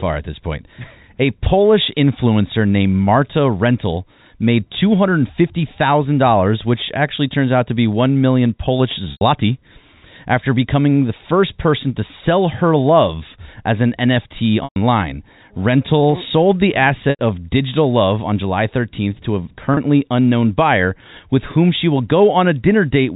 far at this point. A Polish influencer named Marta Rental made $250,000, which actually turns out to be 1 million Polish zloty, after becoming the first person to sell her love as an NFT online. Rental sold the asset of digital love on July 13th to a currently unknown buyer with whom she will go on a dinner date